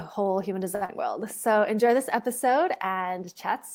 whole human design world. So enjoy this episode and chat